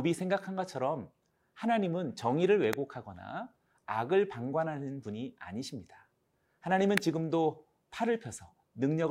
욥이 생각한 것처럼 하나님은 정의를 왜곡하거나 악을 방관하는 분이 아니십니다. 하나님은 지금도 팔을 펴서 능력을